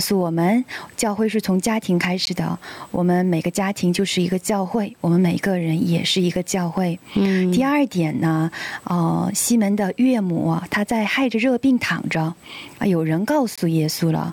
诉我们，教会是从家庭开始的，我们每个家庭就是一个教会，我们每个人也是一个教会。嗯。第二点呢，呃，西门的岳母，他在害着热病躺着。有人告诉耶稣了。